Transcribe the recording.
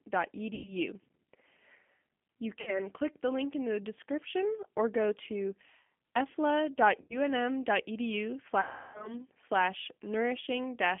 You can click the link in the description or go to efla.unm.edu slash slash nourishing dash